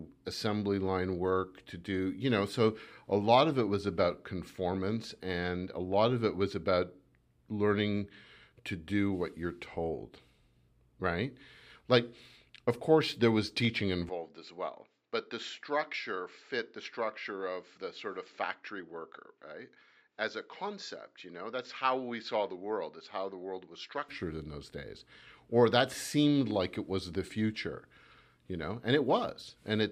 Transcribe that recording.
assembly line work, to do, you know, so a lot of it was about conformance and a lot of it was about learning to do what you're told, right? Like, of course, there was teaching involved as well, but the structure fit the structure of the sort of factory worker, right? As a concept, you know, that's how we saw the world, it's how the world was structured in those days or that seemed like it was the future, you know, and it was, and it